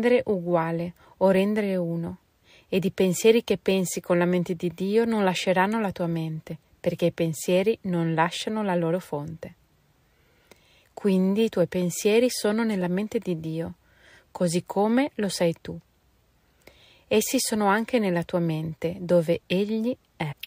uguale o rendere uno, ed i pensieri che pensi con la mente di Dio non lasceranno la tua mente, perché i pensieri non lasciano la loro fonte. Quindi i tuoi pensieri sono nella mente di Dio, così come lo sei tu. Essi sono anche nella tua mente, dove Egli è,